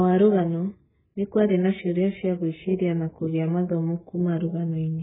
wa rugano, nĩ kwarĩ na ciũria ci a gũĩciria na kũgĩa mathomo kuma rũganoinĩ